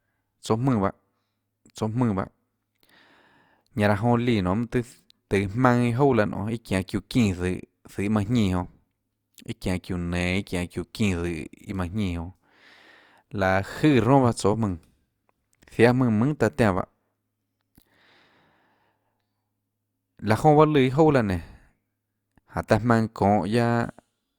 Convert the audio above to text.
tsóâ jmùnã bahâ tsóâ jmùnã bahâ ñanã raã joã líã mønâ tøhê tøå jmaønâ iâ jouà laã iâ çianå çiúã çínã zøhå zøhå iâ manã jñínã jonã iâ çianå çiúã nenå iâ çianå çiúã çínã zøhå iâ manã jñínã jonã láhå jøè ronà bahâ tsóâ jmùnã jiáâ jmùnã mønhà taã tiánã bahâ laã jonã bahâ lùã iâ jouà laã nénå jáhå taã maønã çonhå guiaâ